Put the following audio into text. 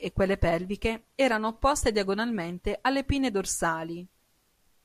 e quelle pelviche erano opposte diagonalmente alle pinne dorsali.